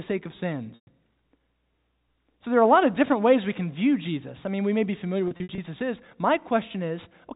sake of sins. So there are a lot of different ways we can view Jesus. I mean, we may be familiar with who Jesus is. My question is